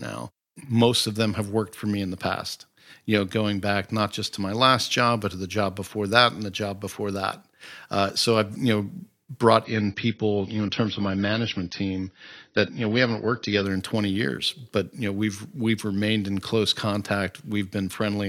now most of them have worked for me in the past. You know, going back not just to my last job, but to the job before that and the job before that. Uh, so I've you know brought in people you know in terms of my management team that you know we haven't worked together in 20 years, but you know we've we've remained in close contact. We've been friendly